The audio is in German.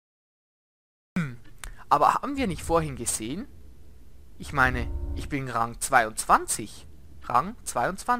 kaufen Hm, aber haben wir nicht vorhin gesehen? Ich meine, ich bin Rang 22. Rang 22.